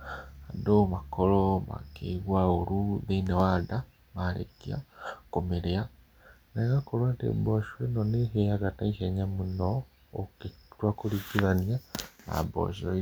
andũ makorwo makĩigua ũru thĩinĩ wa nda marĩkia kũmĩrĩa. Na ĩgakorwo atĩ mboco ĩno nĩhĩaga naihenya mũno, ũngĩtua kũringithania na mboco